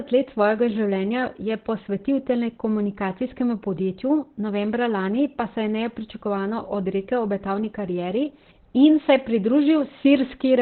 let svojega življenja je posvetil telekomunikacijskemu podjetju, novembra lani pa se je nepričakovano odrekel obetavni karieri in se pridružil sirski